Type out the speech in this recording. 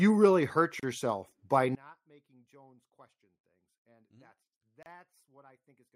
really hurt yourself by not making Jones question things, and mm-hmm. that's that's what I think is going